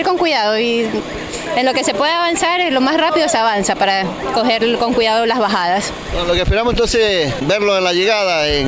con cuidado y en lo que se puede avanzar, lo más rápido se avanza para coger con cuidado las bajadas. Bueno, lo que esperamos entonces verlo en la llegada en,